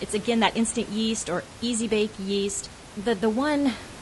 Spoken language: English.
It's again that instant yeast or easy bake yeast. The the one